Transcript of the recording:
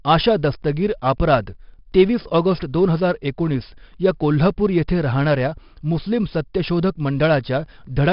आशा दस्तगीर आपराद तेवीस ऑगस्ट दोन हजार एकोणीस या कोल्हापूृर येथे राहणाऱ्या मुस्लिम सत्यशोधक मंडळाच्या